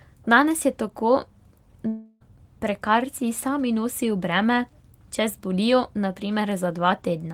Danes je tako, prekarci sami nosijo breme, če zbolijo, na primer, za dva tedna.